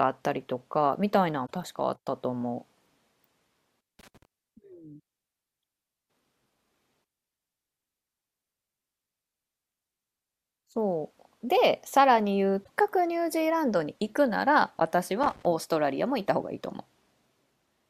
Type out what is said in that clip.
があったりとか、みたいなの確かあったと思う。うんそう。で、さらに言うかくニュージーランドに行くなら、私はオーストラリアも行った方がいいと思